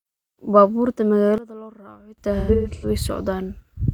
Baburta magalada looraco xita hawenki way socdan.